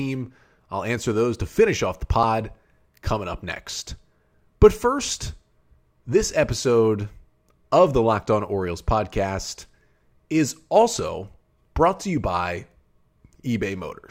team. I'll answer those to finish off the pod coming up next. But first, this episode of the Locked On Orioles podcast is also brought to you by eBay Motors.